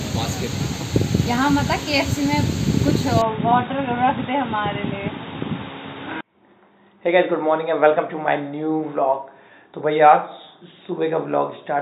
यहाँ मत के में कुछ वाटर रख दे हमारे लिए hey guys good morning and welcome to my new vlog तो भैया आज सुबह का व्लॉग स्टार्ट